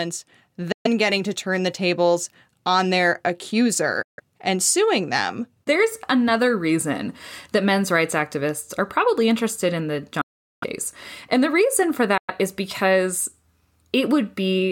then getting to turn the tables on their accuser and suing them there's another reason that men's rights activists are probably interested in the Johnny case. And the reason for that is because it would be